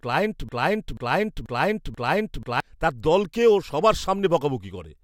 Client তার দলকে ও সবার সামনে বকাবকি করে।